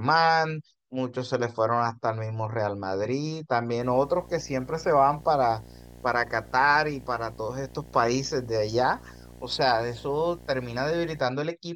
Saint-Germain, muchos se le fueron hasta el mismo Real Madrid, también otros que siempre se van para, para Qatar y para todos estos países de allá. O sea, eso termina debilitando el equipo